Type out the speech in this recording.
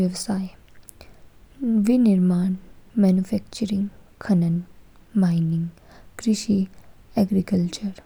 व्यवसाय, विनिर्माण, मैन्युफैक्चरिंग। खनन, माइनिंग, कृषि, एग्रीकल्चर।